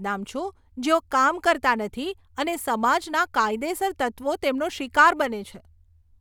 બદનામ છું, જેઓ કામ કરતા નથી અને સમાજના કાયદેસર તત્વો તેમનો શિકાર બને છે.